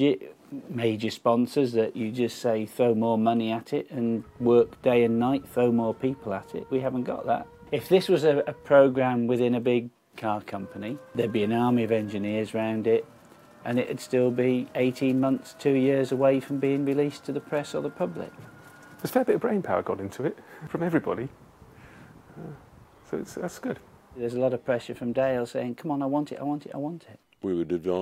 budget, major sponsors that you just say throw more money at it and work day and night, throw more people at it. We haven't got that. If this was a, a program within a big car company, there'd be an army of engineers round it and it'd still be 18 months, two years away from being released to the press or the public there's a fair bit of brain power got into it from everybody. Uh, so that's good. There's a lot of pressure from Dale saying, come on, I want it, I want it, I want it. We would advise